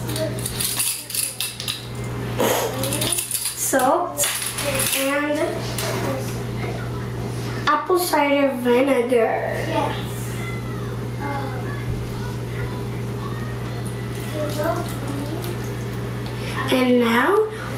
salt and apple cider vinegar. And now